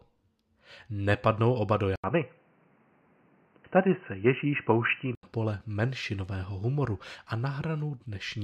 Nepadnou oba do jámy? Tady se Ježíš pouští na pole menšinového humoru a na hranu dnešní